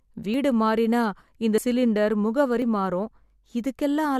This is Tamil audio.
வீடு மாறினா இந்த சிலிண்டர், முகவரி மாறும். இதுக்கெல்லாம்